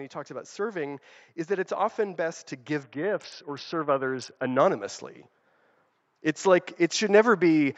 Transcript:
he talks about serving is that it's often best to give gifts or serve others anonymously. It's like, it should never be,